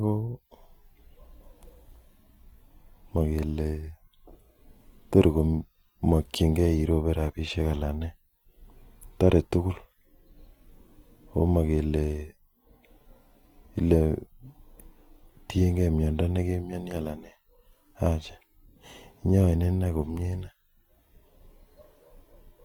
komagele torkomokyingee iroch gee rabinik alak toretugul ago makele letienge miondo negetinye anan nee acha inyoin komie inei